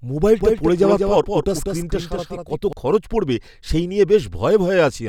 মোবাইলটা পড়ে যাওয়ার পর ওটার স্ক্রিনটা সারাতে কত খরচ পড়বে সেই নিয়ে বেশ ভয়ে ভয়ে আছি